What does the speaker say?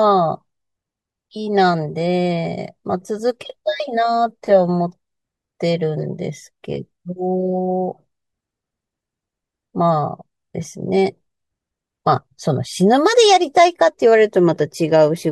は好きなんで、まあ続けたいなって思ってるんですけど、まあですね。まあ、その死ぬまでやりたいかって言われるとまた違う仕